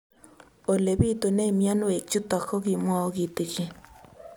Ole pitune mionwek chutok ko kimwau kitig'�n